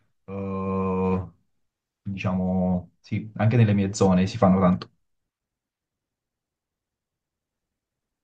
eh, diciamo, sì, anche nelle mie zone si fanno tanto.